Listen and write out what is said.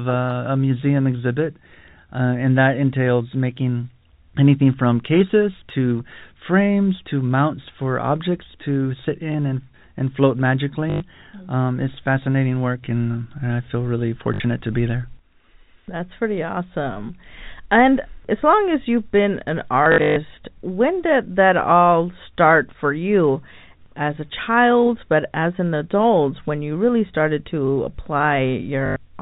a, a museum exhibit. Uh, and that entails making anything from cases to frames to mounts for objects to sit in and, and float magically. Um, it's fascinating work, and, and I feel really fortunate to be there. That's pretty awesome. And as long as you've been an artist, when did that all start for you as a child, but as an adult, when you really started to apply your